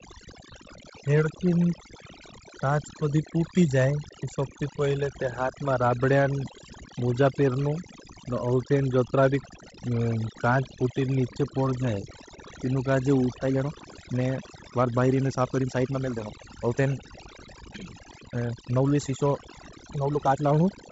खेड़कीन काँच कदी तूटी जाए, ती सबती पहले ते हाथमा राब्डयान मुझा पेरनू। न अलतेन जोत्रावी काँच फूटी निच्चे पोड़ जाए, तीनु काँच उटाई लेनो। ने वार्ध बाहरी ने साप करें साइट में मेल देनो। अलतेन नौलू काँच